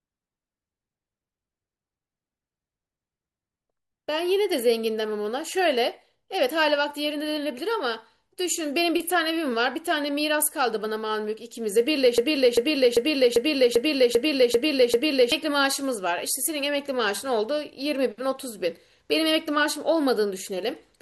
Ben yine de zengin demem ona. Şöyle, evet hali vakti yerinde denilebilir ama düşün benim bir tane evim var. Bir tane miras kaldı bana mal mülk ikimize birleştirdik. emekli maaşımız var. İşte senin emekli maaşın oldu 20 bin 30 bin. Benim emekli maaşım olmadığını düşünelim.